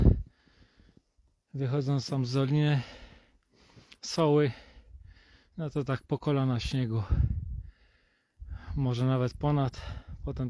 Wychodząc tam z doliny Soły, no to tak po kolana śniegu. Może nawet ponad, potem